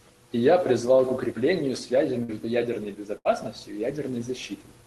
И я призвал к укреплению связи между ядерной безопасностью и ядерной защитой.